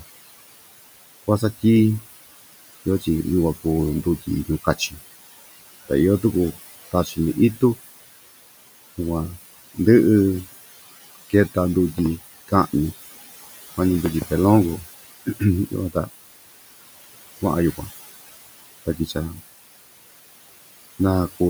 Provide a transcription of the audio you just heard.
kuasatyii yoo‑chi yukuan kuu ndutyi ñuꞌun kachin ta iyo tuku tachi‑ndi itu yukuan ndɨꞌɨ keta ndutyi kaꞌñi mañi ndutyi pelon kuu yukuan ta kuaꞌan yukuan ta kicha naa kuu